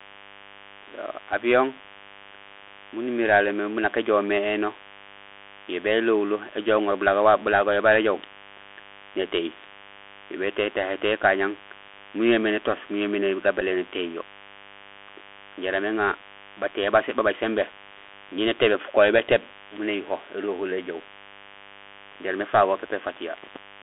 Yo avion miin umiral mé miin nak éjoow mé éno, yo béloholo éjoŋoor bulago babu, bulago yo bara éjoow, nétééy; yo bétéy tahé étéy ékañang, min yoomé nétoos mo yoomé gabénéén étéy yo jaraam éŋa batéhé ba babaaj simbé ñé nétébéén fukoow yo bétééb miin éyuho érohulo éjoow jaraam éfago pépé fatiha.